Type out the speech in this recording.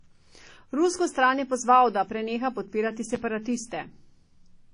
Rusko stran je pozval, da preneha podpirati separatiste.